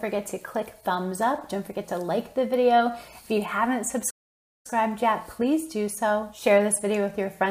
forget to click thumbs up. Don't forget to like the video. If you haven't subscribed yet, please do so. Share this video with your friends